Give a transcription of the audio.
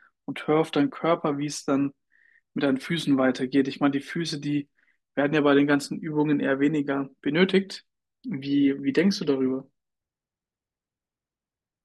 und hör auf deinen Körper, wie es dann mit deinen Füßen weitergeht. Ich meine, die Füße, die werden ja bei den ganzen Übungen eher weniger benötigt. Wie, wie denkst du darüber?